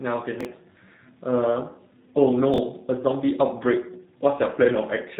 ya okay next uh oh no a zombie outbreak what's your plan of action